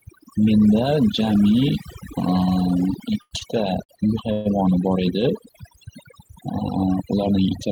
Menda jami ikkita uy hayvoni bor edi. Ularning